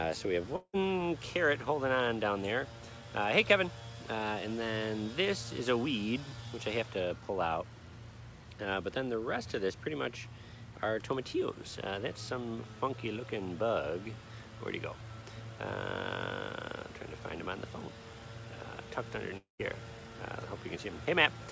so we have one carrot holding on down there. hey, Kevin. Uh, and then this is a weed, which I have to pull out. Uh, but then the rest of this pretty much are tomatillos. Uh, that's some funky looking bug. Where'd he go? I'm uh, trying to find him on the phone. Uh, tucked underneath here. I uh, hope you can see him. Hey, Matt.